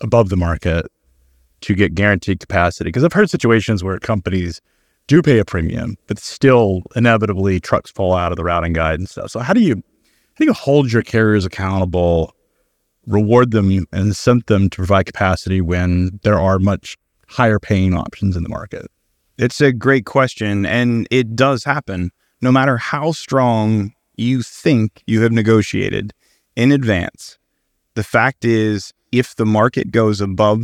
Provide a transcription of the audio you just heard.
above the market to get guaranteed capacity? Because I've heard situations where companies do pay a premium, but still inevitably trucks fall out of the routing guide and stuff. So how do you how do you hold your carriers accountable, reward them and incent them to provide capacity when there are much higher paying options in the market? It's a great question and it does happen no matter how strong you think you have negotiated in advance, the fact is, if the market goes above